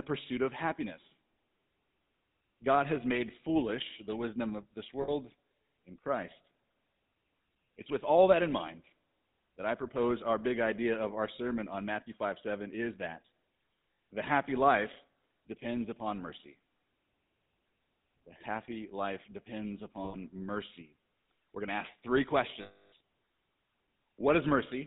pursuit of happiness. God has made foolish the wisdom of this world in Christ. It's with all that in mind that I propose our big idea of our sermon on Matthew 5 7 is that the happy life depends upon mercy. The happy life depends upon mercy. We're going to ask three questions What is mercy?